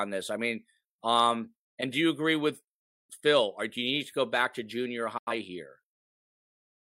on this? I mean, um, and do you agree with Fil? Or do you need to go back to junior high here?